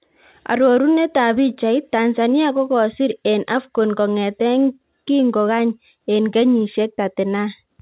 Arorunet ab pichait: Tanzania kokosir en AFCON kong'eten kingogany en kenyisiek 39